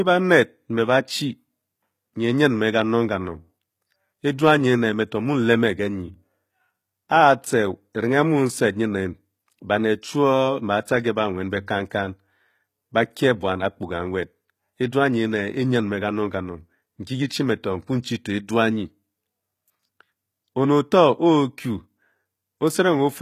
ba ned mbe ba chii ne yen me kanor kanor anye metor mu ba kye bian apkorga edu anye ne ayen me nanor kemor aneh otor ot mur osele of